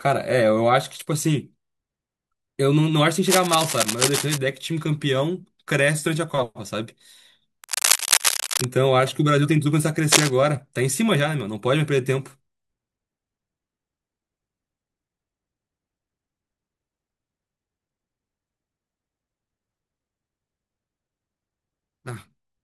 Cara, é, eu acho que, tipo assim, eu não, não acho que tem que chegar mal, sabe? Mas eu defendo a ideia que time campeão cresce durante a Copa, sabe? Então eu acho que o Brasil tem tudo pra começar a crescer agora. Tá em cima já, né, meu? Não pode mais perder tempo. Ah,